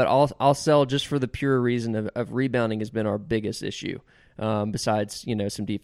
I'll, I'll sell just for the pure reason of, of rebounding has been our biggest issue um, besides, you know, some